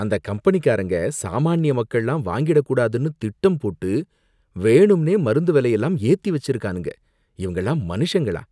அந்த கம்பெனிகாரங்க சாமானிய மக்கள்லாம் வாங்கிடக் கூடாதுன்னு திட்டம் போட்டு வேணும்னே மருந்து விலையெல்லாம் ஏத்தி வச்சிருக்கானுங்க, இவங்களாம் மனுஷங்களா